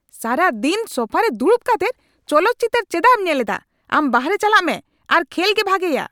ᱥᱟᱨᱟᱫᱤᱱ ᱥᱳᱯᱷᱟ ᱨᱮ ᱫᱩᱲᱩᱵ ᱠᱟᱛᱮᱫ ᱪᱚᱞᱚᱛ ᱪᱤᱛᱟᱹᱨ ᱪᱮᱫᱟᱜᱮᱢ ᱧᱮᱞᱮᱫᱼᱟ ? ᱟᱢ ᱵᱟᱨᱦᱮ ᱪᱟᱞᱟᱜ ᱢᱮ ᱟᱨ ᱠᱷᱮᱞ ᱜᱮ ᱵᱷᱟᱜᱮᱭᱟ